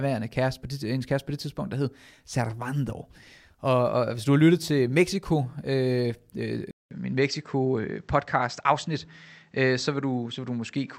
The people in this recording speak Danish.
daværende kæreste på det, hendes kæreste på det tidspunkt, der hed Servando. Og, og hvis du har lyttet til Mexico, øh, øh, øh min Mexico øh, podcast afsnit, øh, så, vil du, så vil du måske kunne,